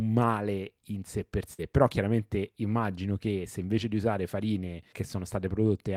un male in sé per sé, però chiaramente immagino che se invece di usare farine che sono state prodotte